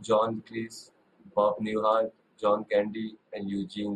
John Cleese, Bob Newhart, John Candy and Eugene